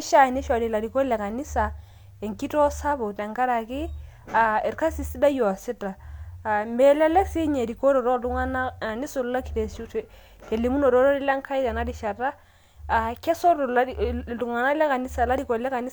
Keishaa neishori ilarikok le kanisa enkitoo sapuk tenkaraki aa orkasi sidai ooasita aa melelek sininye erokorote oltunganak nisulaki elimunoto ororei lenkai tenarishata aa kesotu iltunganak lekanisa ilarikok lekanisa